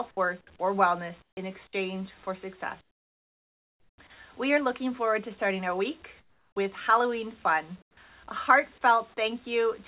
worth or wellness in exchange for success. We are looking forward to starting our week with Halloween fun. A heartfelt thank you